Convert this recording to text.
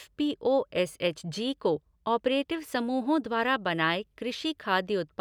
F P O S H G cooperative समूहों द्वारा बनाए कृषि खाद्य